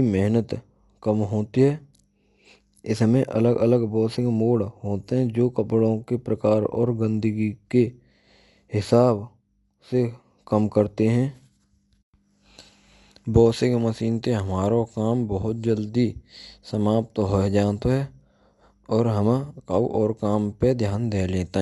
mehnat kam hote ha. Isme alag alag washing mode hote hai jo kapdon ke prakar aur gandgi Ke hisab se kam Karte hain. Washing machine te hamaro kam bahut jaldi samapt hoye Jata hai aur ham kayi aur kam per dhyan de lete